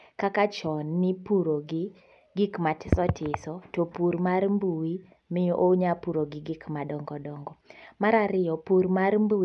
Kaka chon nipuro gi gik matisotiso to pur mar mbui miyo unya puro gi gik madongodongo. Mar ariyo pur mar mbui